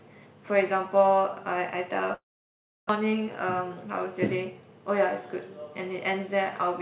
for example I I tell morning um how was your day oh ya it's good and it ends there I will